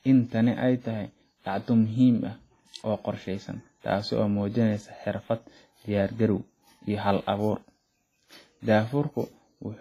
in tani ay tahay dhacdo muhiim ah oo qorshaysan, taas oo muujinaysa xirfad, diyaargarow, iyo hal abuur. daahfur ku wuxuu